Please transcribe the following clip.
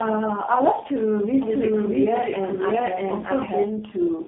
uh I'll love to revisit Korea and I have also been to